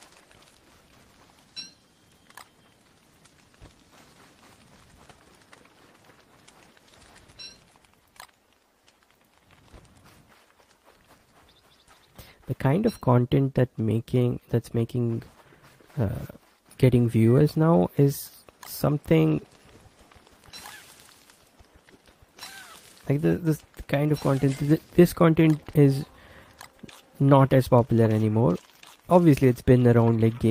kind of content that making that's making uh, getting viewers now is something like the, this kind of content th this content is not as popular anymore obviously it's been around like